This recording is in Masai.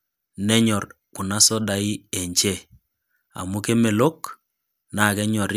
nenyor kuna sodai enche, amu kemelok, naakenyori